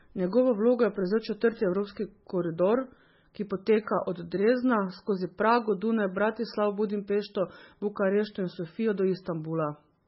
Njegovo vlogo je prevzel četrti evropski koridor, ki poteka od Dresdna skozi Prago, Dunaj, Bratislavo, Budimpešto, Bukarešto in Sofijo do Istanbula.